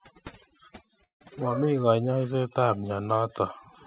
Momi konyoiset ab mnyenotok.